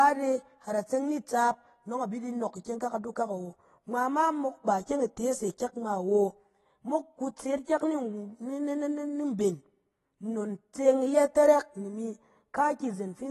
e, a da tseng ni tsaap, nɔng a da bɛ di nɔɔk ikikak awo. Ngma ma mok ba ikyɛng itees e kyɛk ngma awo, mok kutse kyɛk ni wu- ni ni ni mben. Nnon tse iyɛ tarak ni imi, kaakyi zen fin in